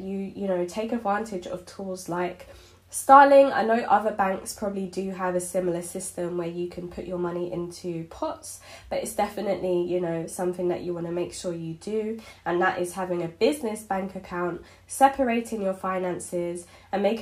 you, you know, take advantage of tools like Starling, I know other banks probably do have a similar system where you can put your money into pots, but it's definitely, you know, something that you want to make sure you do, and that is having a business bank account, separating your finances, and making